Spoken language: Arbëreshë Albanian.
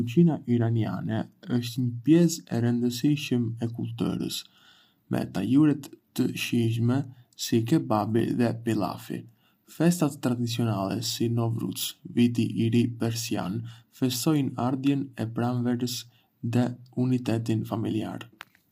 Kuzhina iraniane është një pjesë e rëndësishme e kulturës, me tajuret të shijshme si kebabi dhe pilafi. Festat tradicionale, si Nowruz, Viti i Ri persian, festojnë ardhjen e pranverës dhe unitetin familjar.